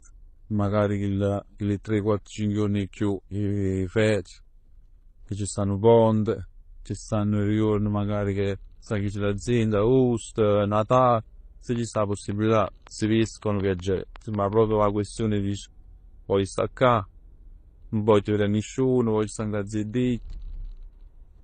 magari chilli tre o quatt, cinc juorn 'e chiù 'e ferie, che ci sta nu ponte, ci stanno duje juorn magari che stanno chius l'azienda. Agosto, Natal, se ci sta 'a possibbilità inserisco nu viaggett. Ma proprio p' 'a questione 'e dicere voglio sta ccà, nun voglio verè a nisciuno, voglio sta n'grazia 'e Dij.